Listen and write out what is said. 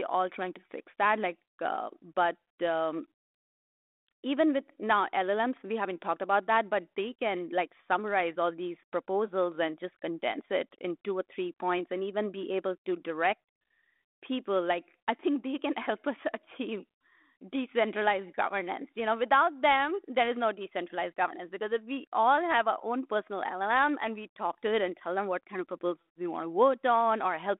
all trying to fix that. Like, uh, but um, even with now LLMs, we haven't talked about that, but they can like summarize all these proposals and just condense it in two or three points and even be able to direct people. Like, I think they can help us achieve decentralized governance. You know, without them, there is no decentralized governance because if we all have our own personal LLM and we talk to it and tell them what kind of proposals we want to vote on or help